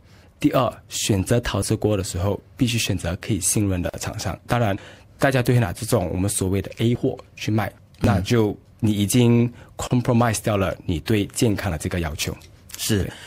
第二，选择陶瓷锅的时候必须选择可以信任的厂商。当然。大家对哪这种我们所谓的 A 货去卖，那就你已经 compromise 掉了你对健康的这个要求。是，